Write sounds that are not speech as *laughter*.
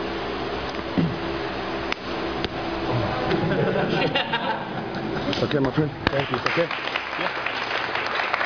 *laughs* okay, my friend. Thank you. Okay.